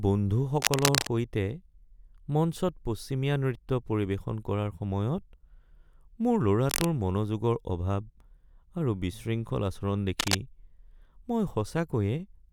বন্ধুসকলৰ সৈতে মঞ্চত পশ্চিমীয়া নৃত্য পৰিৱেশন কৰাৰ সময়ত মোৰ ল’ৰাটোৰ মনোযোগৰ অভাৱ আৰু বিশৃংখল আচৰণ দেখি মই সঁচাকৈয়ে